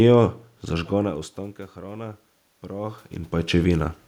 zažgane ostanke hrane, prah in pajčevine.